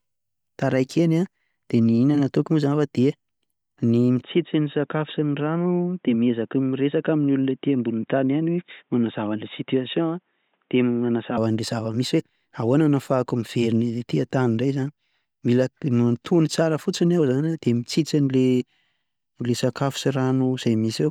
taraiky eny an dia inona no ataoko moa izany fa dia ny mitsitsy ny sakafo sy ny rano dia miezaka miresaka amin'ny ety ambonin'ny tany ihany manazava an'ilay situation an, dia manazava an'ilay zava-misy hoe ahoana no ahafahako miverina ety an-tany indray izany, mila tony tsara fotsiny aho izany dia mitsitsy an'ilay le sakafo sy rano izay misy eo.